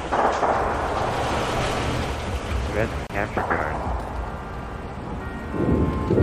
Red capture guard.